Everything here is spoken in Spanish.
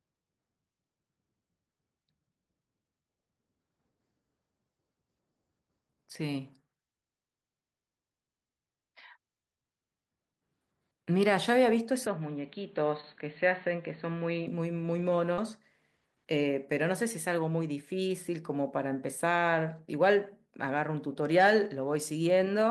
Sí. Mira, yo había visto esos muñequitos que se hacen, que son muy, muy, muy monos, Eh, pero no sé si es algo muy difícil como para empezar. Igual agarro un tutorial, lo voy siguiendo.